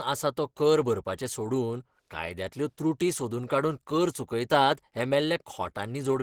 आसा तो कर भरपाचें सोडून कायद्यांतल्यो त्रुटी सोदून काडून कर चुकयतात हे मेल्ले खोटांनी जोडपी